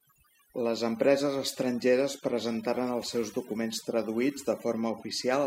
Les empreses estrangeres presentaren els seus documents traduïts de forma oficial